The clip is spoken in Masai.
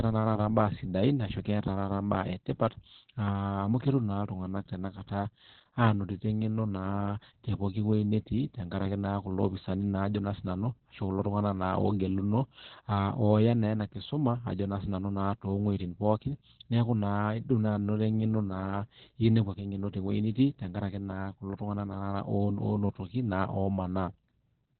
keeta mbaa sidain ashu keeta mbaa etipat amu ketum naa iltung'ana Tanakata eng'eno tewueji pookin netii tenkaraki kulo opisani Ajo nanu ashu kulo tung'ana ogeluno otaa naa ena kisuma towuejitin pookin neeku etum naa naa eng'eno neeku ekinepuni naake eng'eno tewueji nitii tenkaraki kulo tung'ana tata onotoki omanaa